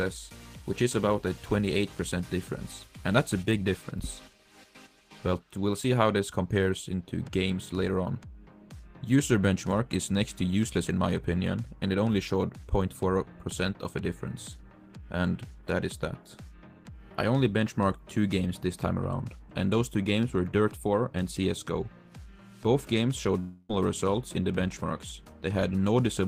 less, which is about a 28% difference, and that's a big difference. But we'll see how this compares into games later on. User benchmark is next to useless in my opinion, and it only showed 0.4% of a difference. And that is that. I only benchmarked two games this time around, and those two games were Dirt 4 and CSGO. Both games showed results in the benchmarks. They had noticeably